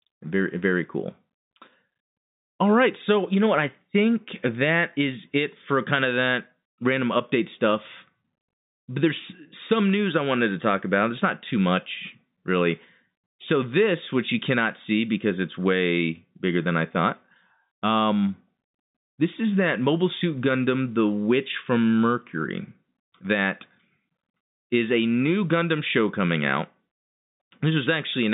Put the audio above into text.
very very cool. All right. So, you know what? I think that is it for kind of that random update stuff. But there's some news I wanted to talk about. There's not too much, really. So, this, which you cannot see because it's way bigger than I thought, um, this is that Mobile Suit Gundam, The Witch from Mercury, that is a new Gundam show coming out. This was actually